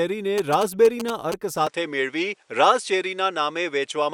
ચેરીને રાસબેરીના અર્ક સાથે મેળવી રાઝચેરીના નામે વેચવામાં